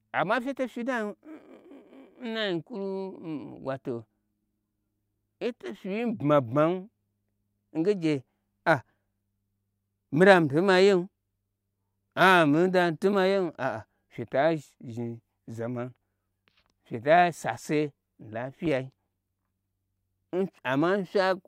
Amma nfye to fyi woto n fyeto fyi n bma bmam n ge gye mida mitei mayem a'a mi ta zhni zaman fyeta sase n lai fyi nyei, amma n fye kwu